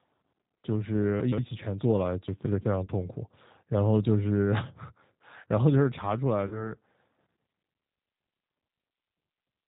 就是一起全做了，就是非非常痛苦。然后就是然后就是查出来